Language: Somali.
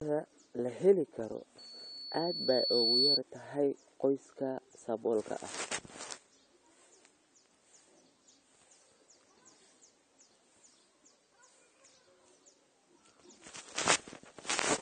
Cuntada la heli karo aad bay ugu yar tahay qoysaska saboolka ah.